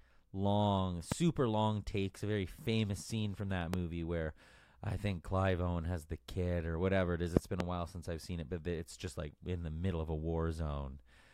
long, super long takes, a very famous scene from that movie where I think Clive Owen has the kid or whatever it is. It's been a while since I've seen it, but it's just like in the middle of a war zone.